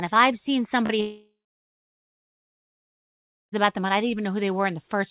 if I've seen somebody about them, and I didn't even know who they were in the first